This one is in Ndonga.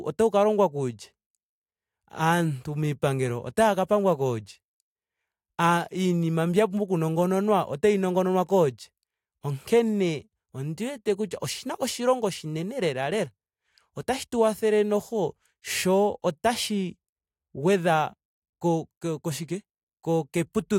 otau ka longwa kulye. aantu miipangelo otaaka pangwa koolye aa- iinima mbi ya pumbwa oku nongononwa otayi nongononwa koolye. onkene ondi wete kutya oshina oshilonga oshinene lela lela. Otashi tu wathele noho. sho otashi gwedha ko- koshike keputudho